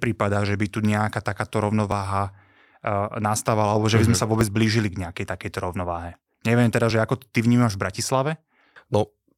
nepripadá, že by tu nejaká takáto rovnováha uh, nastávala, alebo že by sme mm-hmm. sa vôbec blížili k nejakej takejto rovnováhe. Neviem teda, že ako ty vnímaš v Bratislave? No,